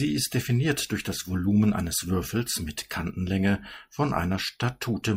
ist definiert durch das Volumen eines Würfels mit Kantenlänge von einer statute